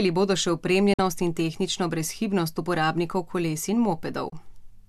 bodo še opremljenost in tehnično brezhibnost uporabnikov koles in mopedov.